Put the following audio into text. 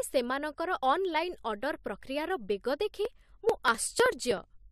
ସେମାନଙ୍କର ଅନ୍‌ଲାଇନ୍‌ରେ ଅର୍ଡର୍ ପ୍ରକ୍ରିୟାର ବେଗ ଦେଖି ମୁଁ ଆଶ୍ଚର୍ଯ୍ୟ।